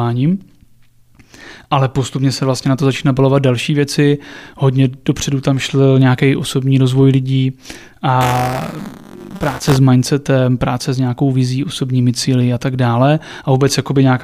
cestováním ale postupně se vlastně na to začíná balovat další věci. Hodně dopředu tam šel nějaký osobní rozvoj lidí, a práce s mindsetem, práce s nějakou vizí, osobními cíly a tak dále a vůbec jakoby nějaká